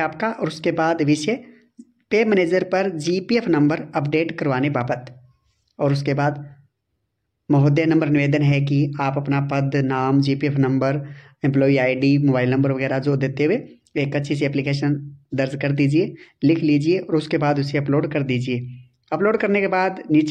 आपका और उसके बाद विषय पे मैनेजर पर G P F number update करवाने बाबत और उसके बाद महोदय नंबर निवेदन है कि आप अपना पद नाम G number employee ID mobile number वगैरह जो देते हुए एक अच्छी सी एप्लीकेशन दर्ज कर दीजिए लिख लीजिए और उसके बाद उसे अपलोड कर दीजिए अपलोड करने के बाद नीचे